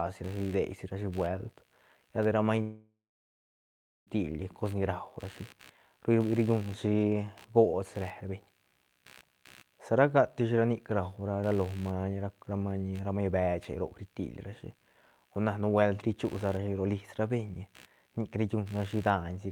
sarashi rdeirashi buelt lla de ramaiñ ritil cos ni raurashi ri- ri llunshi gost re beñ sa ra gat ish nic rau ra ralo maiñ ra- ramaiñ beche roc ritilrashi o na nubuelt richu rashi ro lis rabeñ nic ri lluñrashi daiñ